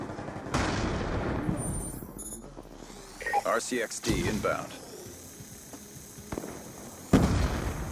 RCXD inbound.